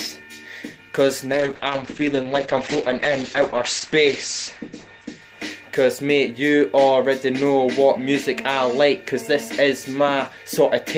Cause now I'm feeling like I'm floating in outer space. Cause mate, you already know what music I like, cause this is my sort of